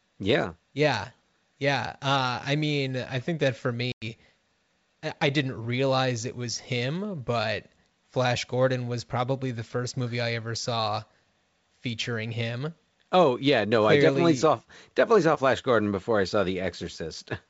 Yeah. Yeah. Yeah. Uh, I mean, I think that for me, I didn't realize it was him, but Flash Gordon was probably the first movie I ever saw featuring him. Oh yeah, no, Clearly, I definitely saw definitely saw Flash Gordon before I saw The Exorcist.